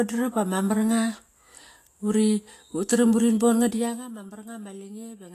rondrap ama mar nga. Uri, urin daram urit bon ngan dianga ma mar nga ma lange va